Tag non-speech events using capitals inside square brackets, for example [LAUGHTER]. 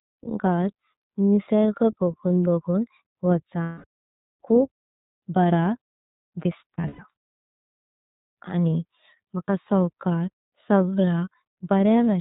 शुशाकात निसर्ग बगून बगून। वाचनक बरा दिसटला आणि मका सावकाश सगला। [HESITATION]